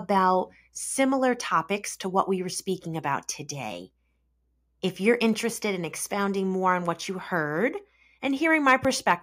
about similar topics to what we were speaking about today. If you're interested in expounding more on what you heard and hearing my perspective